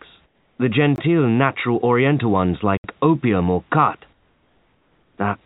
the genteel natural Oriental ones like opium or khat? That